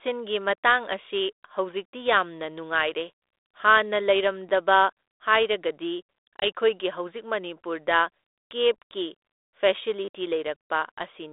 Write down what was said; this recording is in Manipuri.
ꯆꯠꯁꯤꯟꯒꯤ ꯃꯇꯥꯡ ꯑꯁꯤ ꯍꯧꯖꯤꯛꯇꯤ ꯌꯥꯝꯅ ꯅꯨꯡꯉꯥꯏꯔꯦ, ꯍꯥꯟꯅ ꯂꯩꯔꯝꯗꯕꯗ ꯍꯥꯏꯔꯒꯗꯤ ꯑꯩꯈꯣꯏꯒꯤ ꯍꯧꯖꯤꯛ ꯃꯅꯤꯄꯨꯔꯗ ꯀꯦꯞꯀꯤ ꯐꯦꯁꯤꯂꯤꯇꯤ ꯂꯩꯔꯛꯄ ꯑꯁꯤꯅꯤ꯫